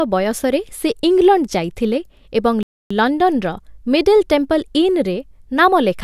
ବୟସରେ ସେ ଇଂଲଣ୍ଡ ଯାଇଥିଲେ ଏବଂ ଲଣ୍ଡନ୍‌ର ମିଡିଲ୍ ଟେମ୍ପଲ୍ ଇନ୍‌ରେ ନାମ